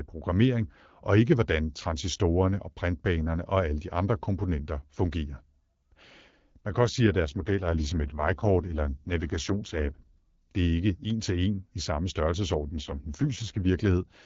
programmering, og ikke hvordan transistorerne og printbanerne og alle de andre komponenter fungerer. Man kan også sige, at deres modeller er ligesom et vejkort eller en navigationsapp. Det er ikke en til en i samme størrelsesorden som den fysiske virkelighed.